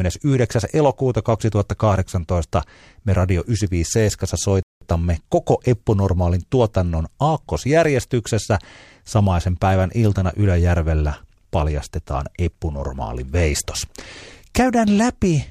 29. elokuuta 2018 me Radio 957 soitamme koko Eppu Normaalin tuotannon aakkosjärjestyksessä. Samaisen päivän iltana Ylöjärvellä paljastetaan Eppu Normaalin veistos. Käydään läpi